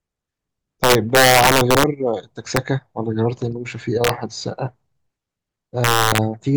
طيب آه، على غرار التكسكة وعلى غرار تيمور وشفيقة واحد آه، تيجي